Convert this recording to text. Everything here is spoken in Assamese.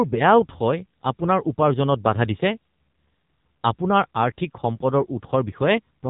বেয়া উৎসই আপোনাৰ উপাৰ্জনত বাধা দিছে? আপোনাৰ আৰ্থিক সম্পদৰ উৎসৰ বিষয়ে